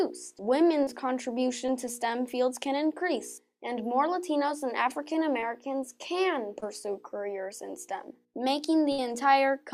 reduced. Women's contribution to STEM fields can increase, and more Latinos and African Americans can pursue careers in STEM, making the entire